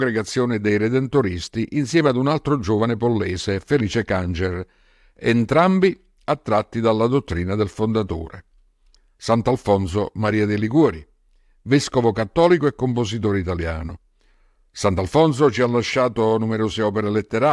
congregazione dei Redentoristi insieme ad un altro giovane pollese, Felice Canger, entrambi attratti dalla dottrina del fondatore. Sant'Alfonso Maria dei Liguori, vescovo cattolico e compositore italiano. Sant'Alfonso ci ha lasciato numerose opere letterarie,